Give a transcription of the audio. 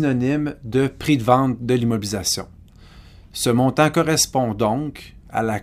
synonyme de prix de vente de l'immobilisation. Ce montant correspond donc à la